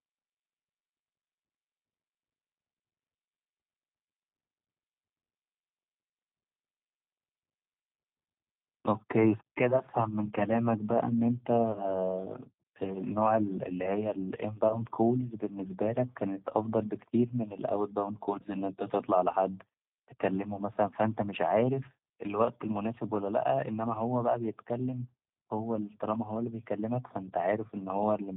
اوكي كده افهم من كلامك بقى ان انت آه، النوع ال- اللي هي الانباوند كولز بالنسبة لك كانت افضل بكتير من الاوت باوند كولز ان انت تطلع لحد تكلمه مثلا فانت مش عارف الوقت المناسب ولا لا انما هو بقى بيتكلم هو ال- طالما هو اللي بيكلمك فانت عارف ان هو اللي